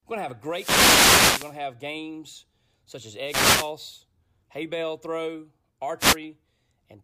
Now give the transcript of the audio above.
We're going to have a great time. We're going to have games such as egg toss, hay bale throw, archery, and